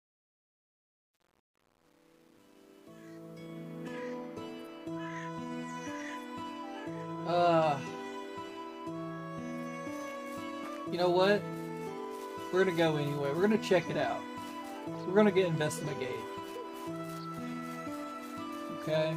you know what? We're gonna go anyway. We're gonna check it out. We're gonna get investigate. Okay?